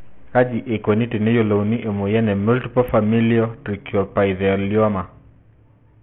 Kaji eikoni teneyiolouni emoyian e multiple familial trichoepithelioma?